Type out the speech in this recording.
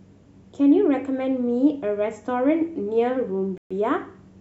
can you recommend me a restaurant near Rumbia